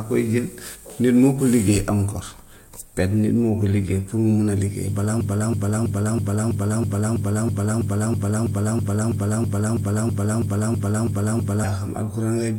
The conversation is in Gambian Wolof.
koy jël mais moo ko liggéey encore, benn nit moo ko liggéey pour mu mun a liggéey, balaa mu yaa xam alxuraan lay